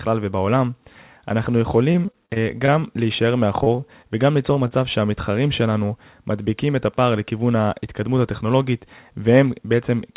בכלל ובעולם, אנחנו יכולים אה, גם להישאר מאחור וגם ליצור מצב שהמתחרים שלנו מדביקים את הפער לכיוון ההתקדמות הטכנולוגית והם בעצם